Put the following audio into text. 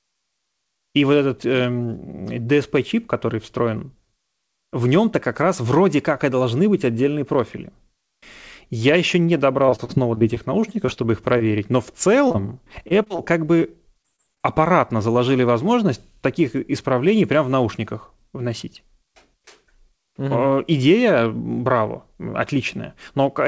И вот этот эм, DSP-чип, который встроен, в нем-то как раз вроде как и должны быть отдельные профили. Я еще не добрался снова до этих наушников, чтобы их проверить, но в целом Apple как бы аппаратно заложили возможность таких исправлений прямо в наушниках вносить. Угу. Идея, браво, отличная. Но